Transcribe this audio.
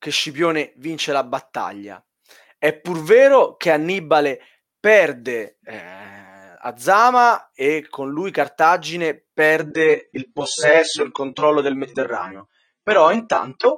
che Scipione vince la battaglia. È pur vero che Annibale perde eh, Azama e con lui Cartagine perde il possesso, il controllo del Mediterraneo. Però intanto